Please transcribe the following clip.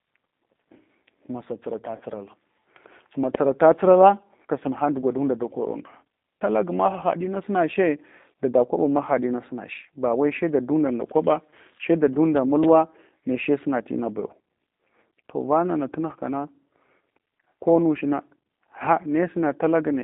masa tsurata tsural matsurata tsurala kasunhan gwaɗunda da koruhdha. Talagama hahaɗ inasunche dada kwaɓama hahaɗ ma sunache. Bawai sai dadunda nda kwaɓa sai dadunda mulwa neche sunatingba. To vanana tumghkana, konuchna gha nesun talagane,